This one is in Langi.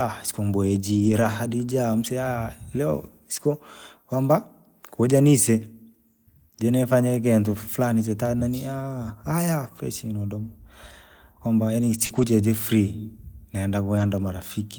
sikumbwe iji ila hadi ja mseah! Yoo skoo kwamba. Kujanise, jinefanya ikintu flani chatandania! Aya nodoma. Kwamba yaani isiko jeji nenda kwenda marafiki,